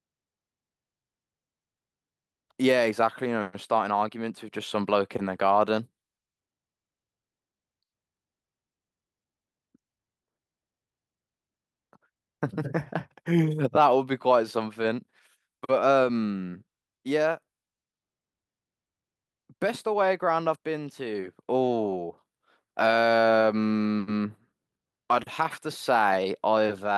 Yeah, exactly. You know, starting arguments with just some bloke in the garden. That would be quite something. But um. Yeah, Best away ground I've been to. Oh, um, I'd have to say either